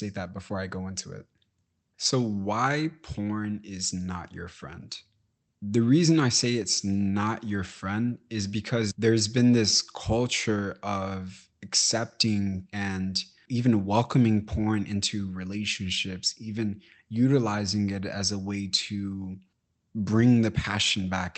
that before I go into it. So, why porn is not your friend? The reason I say it's not your friend is because there's been this culture of accepting and even welcoming porn into relationships, even utilizing it as a way to bring the passion back